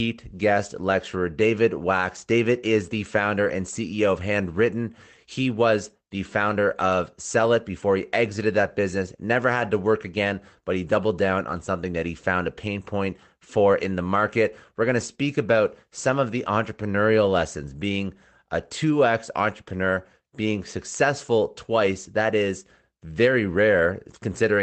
guest lecturer, David Wachs. David is the founder and CEO of Handwrytten. He was the founder of Cellit before he exited that business, never had to work again, but he doubled down on something that he found a pain point for in the market. We're going to speak about some of the entrepreneurial lessons being a 2x entrepreneur, being successful twice. That is very rare considering